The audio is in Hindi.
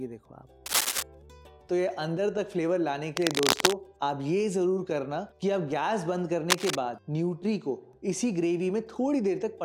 ये देखो आप तो ये अंदर तक फ्लेवर लाने के लिए दोस्तों आप ये जरूर करना कि आप गैस बंद करने के बाद न्यूट्री को इसी ग्रेवी में थोड़ी देर तक